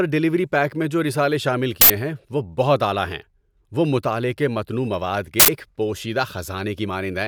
Delivery pack میں جو رسالے شامل کیے ہیں وہ بہت اعلیٰ ہیں۔ وہ مطالعہ کے متنوع مواد کے ایک پوشیدہ خزانے کی مانند ہیں۔